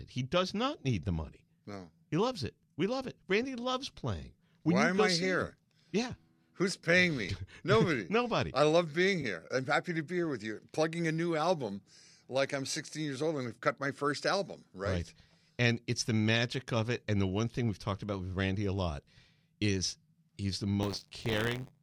it? He does not need the money. No. He loves it. We love it. Randy loves playing. When Why am I here? yeah. Who's paying me? Nobody. Nobody. I love being here. I'm happy to be here with you. Plugging a new album like I'm 16 years old and I've cut my first album, right? right and it's the magic of it. And the one thing we've talked about with Randy a lot is he's the most caring,